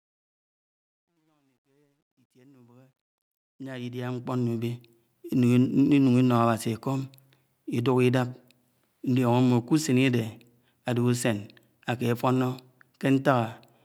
ýo̱n ńlií ìtie ńubehe ńali dià ńkpo ńuwii, ìńun ińo Awasi èko̱m, iduḱ idàp nno̱ho̱. Mbo̱ ke úsen íde ade úsen áke áto̱no̱ ḱe ńtak